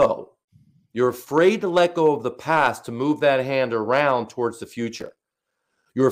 go. You're afraid to let go of the past to move that hand around towards the future. You're